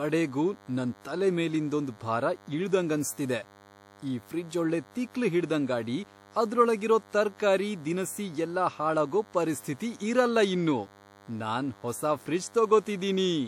ಕಡೆಗೂ ನನ್ ತಲೆಮೇಲಿಂದೊಂದ್ ಭಾರ ಇಳ್ದಂಗನ್ಸ್ತಿದೆ. ಈ ಫ್ರಿಜ್ಜೊಳ್ಳೆ ತಿಕ್ಲ್ ಹಿಡ್ದಂಗಾಡಿ ಅದ್ರೊಳಗಿರೋ ತರ್ಕಾರಿ, ದಿನಸಿ ಎಲ್ಲ ಹಾಳಾಗೋ ಪರಿಸ್ಥಿತಿ ಇರಲ್ಲ ಇನ್ನು.. ನಾನ್ ಹೊಸ ಫ್ರಿಜ್ ತಗೊತಿದೀನಿ!